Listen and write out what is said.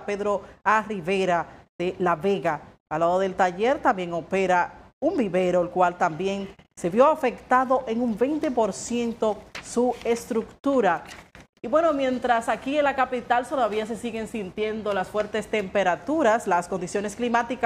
Pedro A. Rivera. La Vega. Al lado del taller también opera un vivero, el cual también se vio afectado en un 20% su estructura. Y bueno, mientras aquí en la capital todavía se siguen sintiendo las fuertes temperaturas, las condiciones climáticas